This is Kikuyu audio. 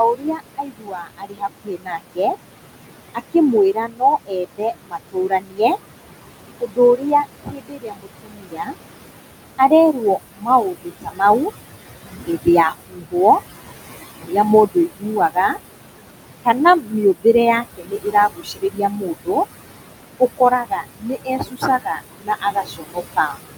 ũrĩa aiguaga arĩ hakũhĩ nake akĩmwĩra no ende matũranie. Ũndũ ũrĩa hĩndĩ ĩrĩa mũtumia arerwo maũndũ ta mau hĩndĩ ya kuhwo ũrĩa mũndũ aiguaga kana mĩũmbĩre yake nĩ ĩragucĩrĩria mũndũ nĩũkoraga nĩ ecucaga na agaconoka mũno.